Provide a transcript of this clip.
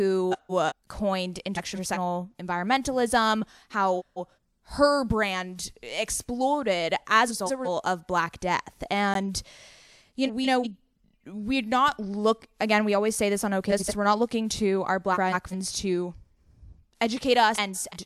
who coined intersectional environmentalism, how her brand exploded as a result of Black Death. And, you know, we we're not look again, we always say this on OK Sis, we're not looking to our black friends to educate us and